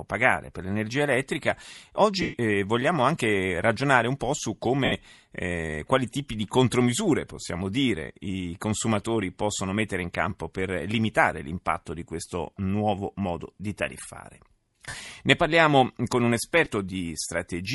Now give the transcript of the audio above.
pagare per l'energia elettrica. Oggi eh, vogliamo anche ragionare un po' su come, eh, quali tipi di contromisure, possiamo dire, i consumatori possono mettere in campo per limitare l'impatto di questo nuovo modo di tariffare. Ne parliamo con un esperto di strategia